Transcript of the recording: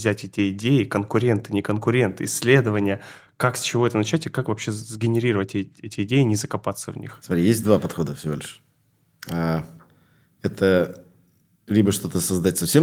взять эти идеи, конкуренты, не конкуренты, исследования, как с чего это начать и как вообще сгенерировать эти идеи, не закопаться в них. Смотри, есть два подхода всего лишь. А, это либо что-то создать совсем